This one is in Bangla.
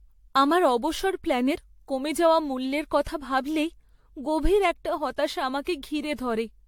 আমার অবসর প্ল্যানের কমে যাওয়া মূল্যের কথা ভাবলেই গভীর একটা হতাশা আমাকে ঘিরে ধরে।